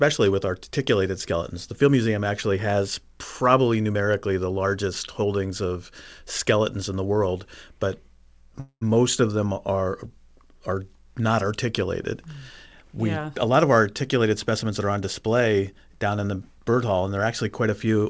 especially with articulated skeletons. The Field Museum actually has probably numerically the largest holdings of skeletons in the world, but most of them are are not articulated. We yeah. a lot of our articulated specimens that are on display down in the bird hall, and there are actually quite a few